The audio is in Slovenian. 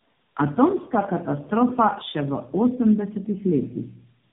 Atomska katastrofa še v osemdesetih letih.